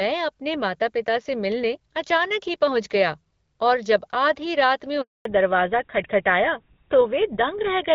मैं अपने माता पिता से मिलने अचानक ही पहुँच गया और जब आधी रात में दरवाज़ा खटखटाया तो वे दंग रह